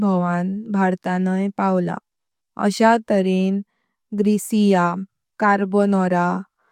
भोवन भारतनाय पावलो अश्या तऱ्हण ग्रीसिया, कार्बोनारा,